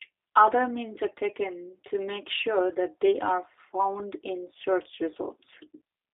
Other means are taken to make sure that they are found in search results.